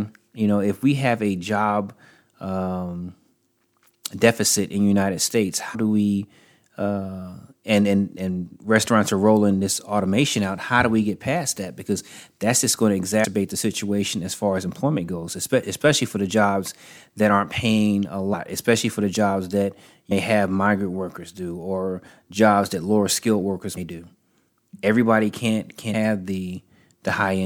you know, if we have a job um, deficit in the United States, how do we uh, and and and restaurants are rolling this automation out how do we get past that because that's just going to exacerbate the situation as far as employment goes especially for the jobs that aren't paying a lot especially for the jobs that you may have migrant workers do or jobs that lower skilled workers may do everybody can't can't have the the high end